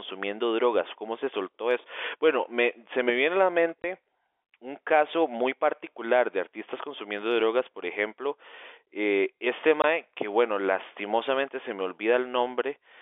consumiendo drogas. ¿Cómo se soltó eso? Bueno, se me viene a la mente un caso muy particular de artistas consumiendo drogas, por ejemplo, eh, este Mae, que bueno, lastimosamente se me olvida el nombre,